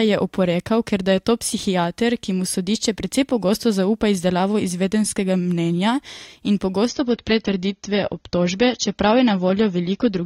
je oporekal, ker da je to psihiater, ki mu sodišče precej pogosto zaupa izdelavo izvedenskega mnenja in pogosto podpre trditve obtožbe, čeprav je na voljo veliko